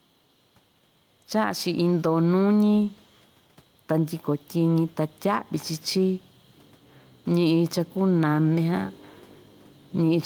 Cha'a‑chi in ndo nuñi ta ndyiko tyiñi ta tya'vi‑chi chií ñi'i cha‑kuu name jan ñi'i